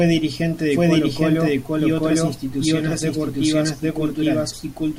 Fue dirigente de Colo-Colo y otras instituciones deportivas y